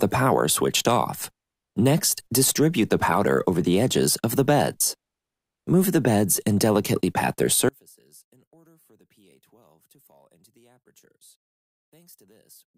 the power switched off. Next, distribute the powder over the edges of the beds. Move the beds and delicately pat their surfaces in order for the PA12 to fall into the apertures. Thanks to this,